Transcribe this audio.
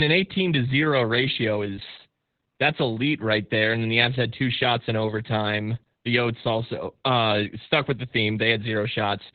an eighteen to zero ratio is that's elite right there. And then the Avs had two shots in overtime. The Yotes also uh, stuck with the theme. They had zero shots